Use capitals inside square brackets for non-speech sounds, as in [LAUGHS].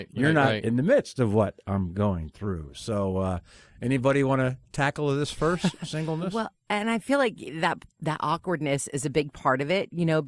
You're right, not right. in the midst of what I'm going through. So, uh, anybody want to tackle this first? [LAUGHS] Singleness. well, and I feel like that that awkwardness is a big part of it. You know,